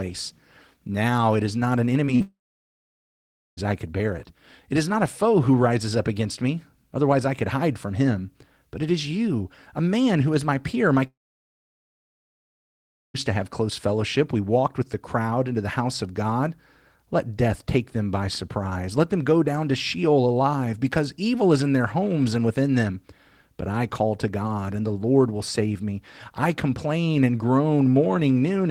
Now it is not an enemy who I could bear it. It is not a foe who rises up against me, otherwise I could hide from him but it is you, a man who is my peer, my used to have close fellowship. We walked with the crowd into the house of God. Let death take them by surprise. Let them go down to Sheol alive, because evil is in their homes and within them. But I call to God, and the Lord will save me. I complain and groan morning, noon,